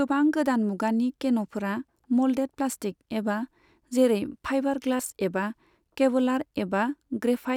गोबां गोदान मुगानि केन'फोरा मल्डेड प्लास्टिक एबा जेरै फाइबार ग्लास एबा केवलार एबा ग्रेफाइट